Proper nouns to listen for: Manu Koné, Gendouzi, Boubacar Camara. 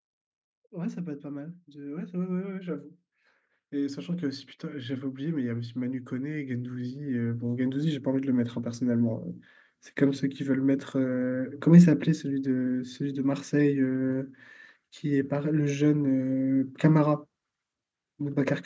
Ouais, ça peut être pas mal. De- Ouais, ça- ouais, ouais, ouais, j'avoue. Et sachant qu'il y a aussi, putain, j'avais oublié, mais il y a aussi Manu Koné, Gendouzi. euh, bon, Gendouzi, j'ai pas envie de le mettre hein, personnellement. hein. C'est comme ceux qui veulent mettre. euh, comment il s'appelait celui de, celui de Marseille, euh, qui est par, le jeune euh, Camara, Boubacar